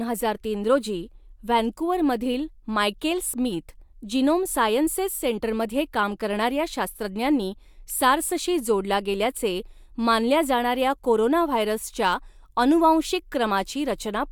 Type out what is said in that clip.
हजार तीन रोजी, व्हॅन्कुव्हरमधील मायकेल स्मिथ जीनोम सायन्सेस सेंटरमध्ये काम करणाऱ्या शास्त्रज्ञांनी सार्सशी जोडला गेल्याचे मानल्या जाणाऱ्या कोरोनाव्हायरसच्या अनुवांशिक क्रमाची रचना